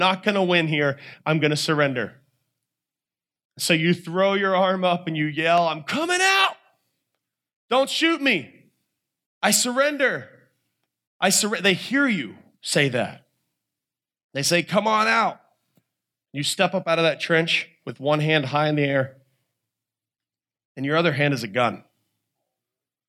not going to win here. I'm going to surrender. So you throw your arm up and you yell, I'm coming out. Don't shoot me. I surrender. I surrender. They hear you say that. They say, Come on out. You step up out of that trench with one hand high in the air, and your other hand is a gun.